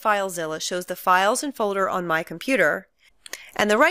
FileZilla shows the files and folder on my computer, and the right